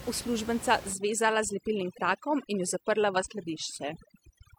uslužbenca zvezala z lepilnim trakom in ju zaprla skladišče.